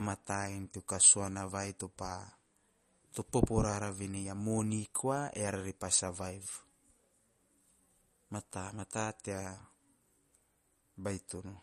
vamata teo kasuana vai topa, to popo rara venei o moni koa eara re pa survive. Mat mata tea baitono,